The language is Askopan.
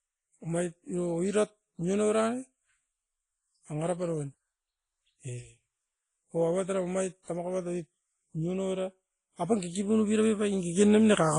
omait io irot nenorai angara paroin. E ou au etoro omait tamaka matoit niu novera, apan kikipun nu biropep ai kikinum ne kakau